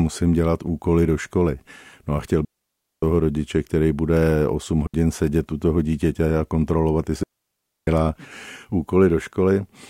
musím dělat úkoly do školy. No a chtěl toho rodiče, který bude 8 hodin sedět u toho dítěte a kontrolovat, jestli dělá úkoly do školy.